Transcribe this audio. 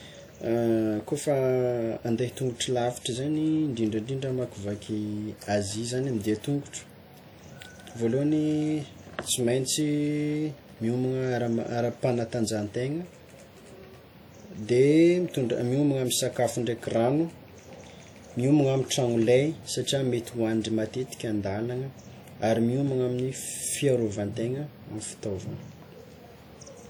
Kôfa ande tongotro lavitra zany indrindrindrindra hamakivaky Azia zany ande tongotro, voalohany tsy maintsy miomagna ara-panatanjahantegna de mito- miomagna amin'ny sakafo ndraiky rano, miomagna amy tragno ley satria mety ho andry matetika an-dalagna ary miomagna amin'ny fiarovan-tegna amy fitaovana.